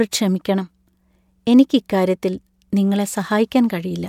ക്ഷമിക്കണം! എനിക്ക് ഇക്കാര്യത്തില്‍ നിങ്ങളെ സഹായിക്കാൻ കഴിയില്ല.